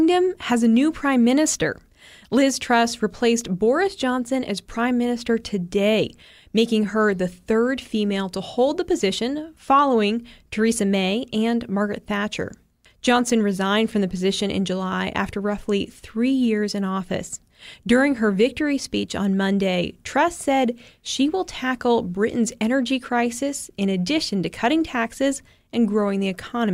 Kingdom has a new prime minister. Liz Truss replaced Boris Johnson as prime minister today making her the third female to hold the position following Theresa May and Margaret Thatcher. Johnson resigned from the position in July after roughly three years in office. During her victory speech on Monday, Truss said she will tackle Britain's energy crisis in addition to cutting taxes and growing the economy,